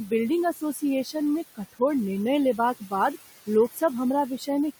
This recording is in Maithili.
बिल्डिङ्ग एसोसिएशनमे कठोर निर्णय लेबाक बाद लोकसभ हमरा विषयमे